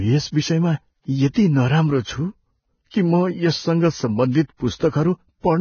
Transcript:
यस विषयमा यति नराम्रो छु कि म यससँग सम्बन्धित पुस्तकहरू पढ्न